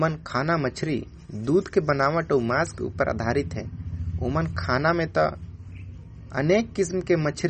मांस मछरी अउ दुध म आधारित हवे। अनेक किस्म के मछरी